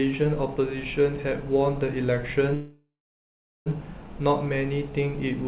opposition had won the election not many think IT